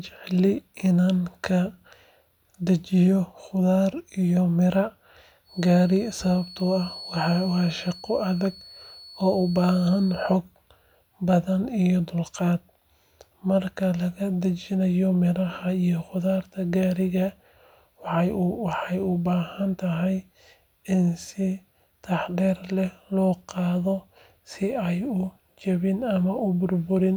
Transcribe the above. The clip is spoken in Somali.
jecli inaan ka dajiyo khudradda iyo miraha gaariga sababtoo ah waa shaqo adag oo u baahan xoog badan iyo dulqaad. Marka laga dajinayo miraha iyo khudradda gaariga, waxay u baahan tahay in si taxaddar leh loo qabto si aanay u jabin ama u burburin,